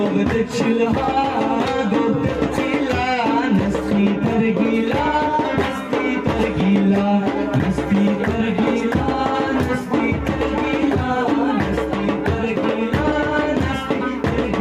नजर गीला मस्ती कर गीला